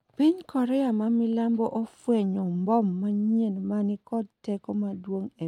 piny Korea ma milambo ofwenyo mbom manyien ma ni kod teko maduong' e